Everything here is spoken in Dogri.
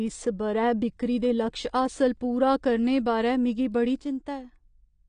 इस ब'रै बिक्करी दे लक्ष हासल पूरा करने बारै मिगी बड़ी चिंत्ता ऐ।